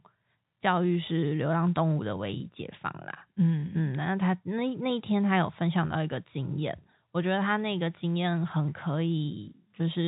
教育是流浪动物的唯一解放啦。嗯嗯，那他那那一天他有分享到一个经验，我觉得他那个经验很可以，就是